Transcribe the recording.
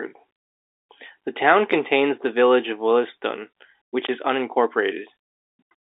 The town contains the village of Williston, which is unincorporated.